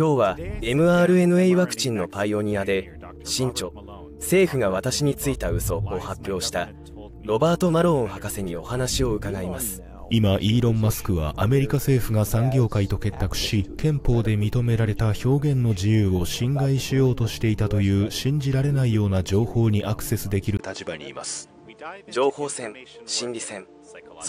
は mRNA ワクチンのパイオニアで新著政府が私についた嘘を発表したロバート・マローン博士にお話を伺います今、イーロン・マスクはアメリカ政府が産業界と結託し、憲法で認められた表現の自由を侵害しようとしていたという信じられないような情報にアクセスできる立場にいます。情報戦、心理戦、そ